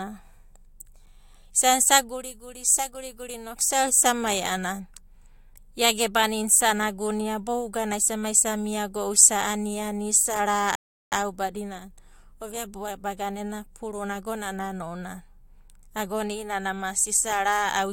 a'ana. Isaga isa guriguri inoku isa ero isa mai a'ana ia gebana i'inana isa nagunia bouganai isa mai isa miago'u isa aniani, isa ra'au badina ovia bagana ena puruna agonana ounanai agona i'inana mas isa